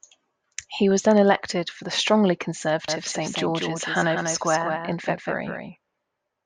He was then elected for the strongly Conservative Saint George's, Hanover Square, in February.